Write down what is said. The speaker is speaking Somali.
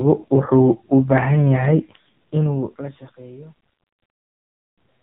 wuxuu u baahan yahay inuu la shaqeeyo